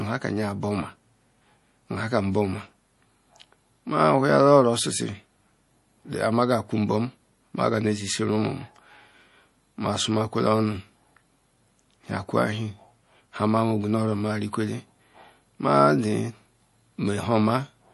nakam ya bu oma nu hakem ya bu oma Jehea whuya la oro osisi ma sumakola onu sorma ruhu nha mewegwu nu oro me ngwele ma zea mehoma